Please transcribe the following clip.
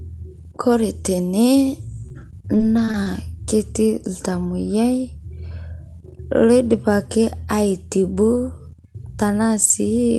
Kore tene naa ketii ltamoyaii loidipaaki aitibuu tana sii